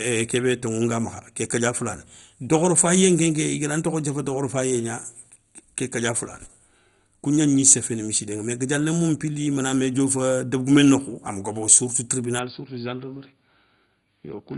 ké bé toŋou nga makha ké kadia foulani dokhodo fayi ŋa kénké i gada ntokho nthiafa dokho fayé gna ké kadja foulani. Kou gnagni séféné missidé ŋa mé guédia lémo npili na mé diofa débégoumé nokhou ama gobo, surtout tribinal sirtou, zendarmeri yo kou